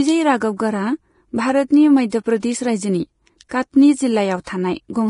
विजय राघवगढ़आ भारतनि मध्य प्रदेश रायजोनि काटनी जिल्लायाव थानाय